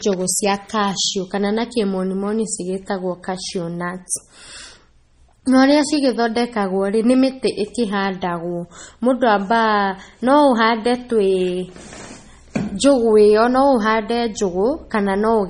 njũgũ cia cashew kana na kĩmonimoni cigĩtagwo cashew nuts na ũrĩa cigĩthondekagwo rĩ, nĩ mĩtĩ ĩkĩhandagwo, mũndũ ambaga no ũhande twĩ njũgũ ĩyo no ũhande njũgũ, kana no